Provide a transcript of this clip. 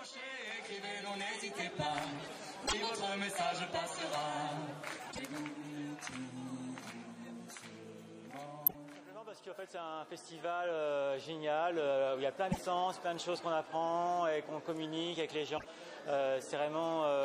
Approchez, écrivez n'hésitez pas. Simplement parce qu'en fait c'est un festival euh, génial euh, où il y a plein d'effervescence, plein de choses qu'on apprend et qu'on communique avec les Euh, c'est vraiment